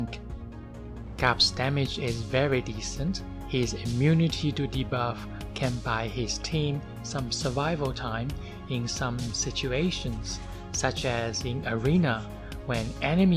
Garp's damage is very decent, his immunity to debuff can buy his team some survival time in some situations, such as in arena when enemy